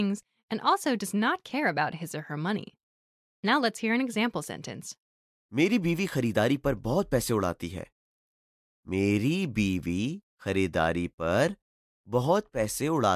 things, and also does not care about his or her money. Now let's hear an example sentence. मेरी बीवी खरीदारी पर बहुत पैसे उड़ाती है मेरी बीवी खरीदारी पर बहुत पैसे उड़ाती